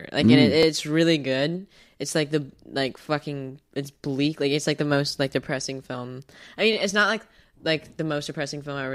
Like, mm. and it, mm. it's really good. It's like the like fucking. It's bleak. Like, it's like the most like depressing film. I mean, it's not like like the most depressing film I've ever